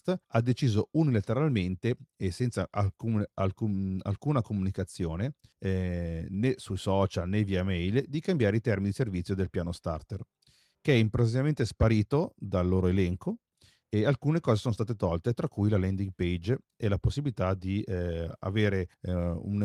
ha deciso unilateralmente e senza alcun, alcun, alcuna comunicazione eh, né sui social né via mail di cambiare i termini di servizio del piano starter, che è improvvisamente sparito dal loro elenco e alcune cose sono state tolte, tra cui la landing page e la possibilità di eh, avere eh, un